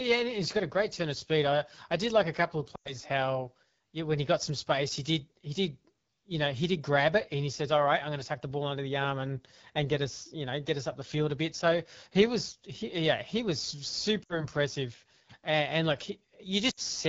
yeah, he's got a great turn of speed. I I did like a couple of plays how when he got some space, he did he did you know he did grab it and he says, "All right, I'm going to tuck the ball under the arm and and get us you know get us up the field a bit." So he was he, yeah he was super impressive and, and like you just